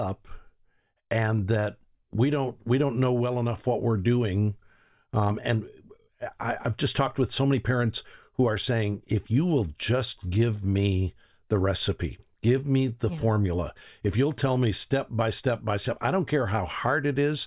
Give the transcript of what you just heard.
up and that we don't we don't know well enough what we're doing um, and I, I've just talked with so many parents who are saying, if you will just give me the recipe, give me the yeah. formula. If you'll tell me step by step by step, I don't care how hard it is.